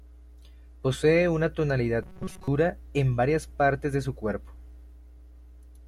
Posee una tonalidad oscura en varias partes de su cuerpo.